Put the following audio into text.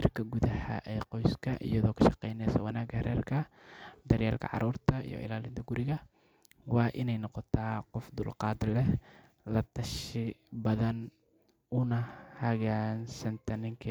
tiirka gudaha ee qoyska, iyadoo ka shaqeysa wanaagga reerka, daryeelka carruurta, iyo ilaalinta guriga. Waa iney noqotaa qof dulqaad leh, la tashi badan, una hogaansanta